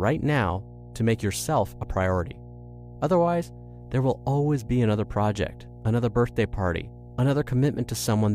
right now to make yourself a priority. Otherwise, there will always be another project, another birthday party, another commitment to someone